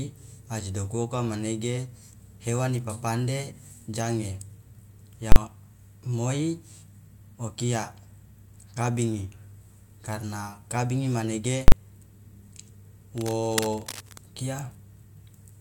aji doku oka manege hewan ipapande jange ya moi okia kabingi karna kabingi manege wo kia